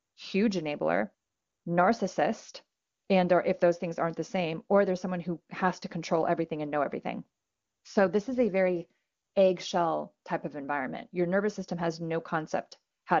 huge enabler, narcissist, and or if those things aren't the same, or there's someone who has to control everything and know everything. So this is a very eggshell type of environment. Your nervous system has no concept how